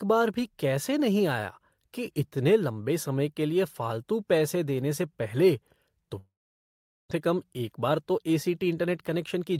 बार भी कैसे नहीं आया कि इतने लंबे समय के लिए फालतू पैसे देने से पहले तुम्हें से कम एक बार तो ए.सी.टी. इंटरनेट कनेक्शन की